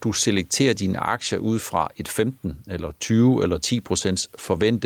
du selekterer dine aktier ud fra et 15 eller 20 eller 10 procents forventet